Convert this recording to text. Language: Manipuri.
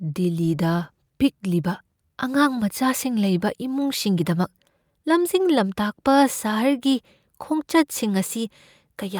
ꯗꯤꯜꯂꯤꯗ ꯄꯤꯛꯂꯤꯕ ꯑꯉꯥꯡꯃꯆꯥꯁꯤꯡ ꯂꯩꯕ ꯏꯃꯨꯡꯁꯤꯡꯒꯤꯗꯃꯛ ꯂꯝꯖꯤꯡ ꯂꯝꯇꯥꯛꯄ ꯁꯍꯔꯒꯤ ꯈꯣꯡꯆꯠꯁꯤꯡ ꯑꯁꯤ